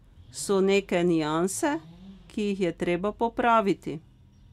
So neke nianse, ki jih je treba popraviti.